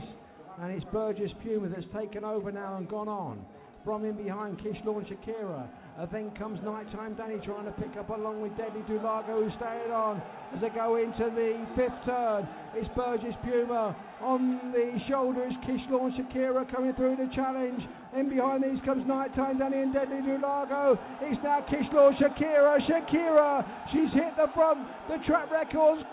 and it's Burgess Puma that's taken over now and gone on from in behind and Shakira. And then comes Nighttime Danny trying to pick up along with Deadly Dulago who's staying on as they go into the fifth turn. It's Burgess Puma on the shoulder is and Shakira coming through the challenge. In behind these comes Nighttime Danny and Deadly Dulago. It's now Kishlawn Shakira. Shakira, she's hit the front. The track record's